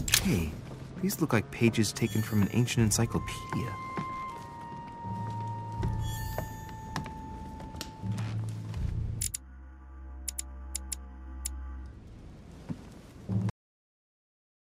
These look like pages taken from an ancient encyclopedia.